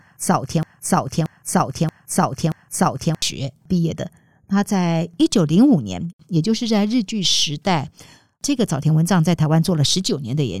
学毕业的，他在一九零五年，也就是在日据时代，这个早田文藏在台湾做了十九年的研